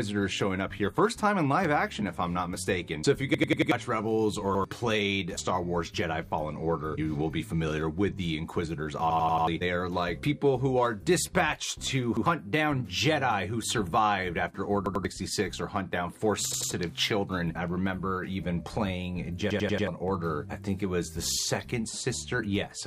Inquisitors showing up here. First time in live action, if I'm not mistaken. So if you guys watch Rebels, or played Star Wars Jedi Fallen Order, you will be familiar with the Inquisitors, obviously. They are like people who are dispatched to hunt down Jedi who survived after Order 66 or hunt down Force-sensitive children. I remember even playing Jedi Fallen Order. I think it was the second sister. Yes,